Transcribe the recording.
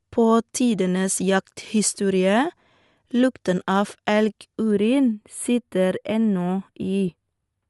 på tidenes jakthistorie - lukten av elgurin sitter ennå i.